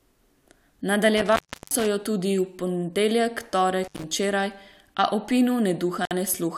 Nadaljevali jo tudi v ponedeljek, torek in včeraj, a o Pinu ne duha ne sluha.